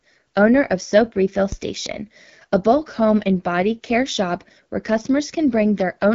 owner of Soap Refill Station, a bulk home and body care shop where customers can bring their own